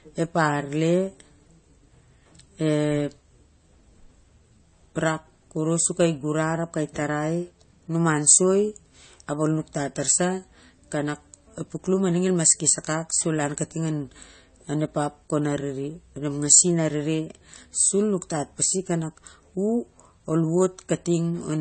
ep arleep rak ornos sur kai gurar ap kai tarai numan soi ap ol nuktat tar sa kanak puklum aning el mop kes akak sul lan kating onep ap ken arere an ep nasin arere sul nuktat pasi kanak na nol wot kating on